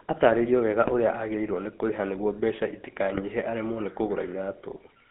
Atarĩirio wega ũrĩa agĩrĩirwo nĩ kũrĩha nĩguo mbeca itikanyihe aremwo nĩ kũgũra iratũ.